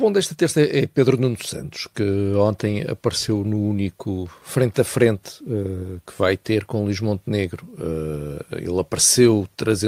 bom desta terça é, é Pedro Nuno Santos, que ontem apareceu no único frente a frente uh, que vai ter com Luís Montenegro. Uh, ele apareceu trazendo